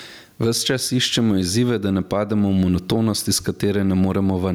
Ves čas iščemo izzive, da ne pademo v monotonost, iz katere ne moremo